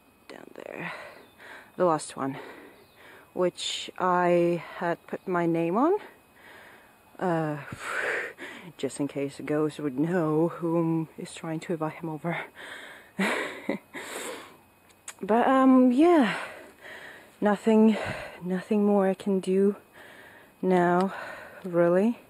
down there, the last one, which I had put my name on, uh, just in case the ghost would know whom is trying to invite him over. but um, yeah, nothing, nothing more I can do now, really